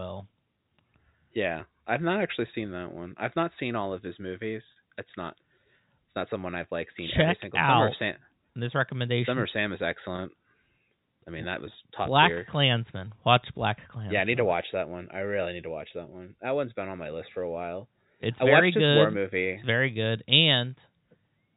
well. Yeah, I've not actually seen that one. I've not seen all of his movies. It's not. It's not someone I've like seen Check every single. Out. Summer of Sam. This recommendation. Summer of Sam is excellent. I mean, that was top Black tier. Klansman. Watch Black Klansman. Yeah, I need to watch that one. I really need to watch that one. That one's been on my list for a while. It's I very good. war movie. It's very good, and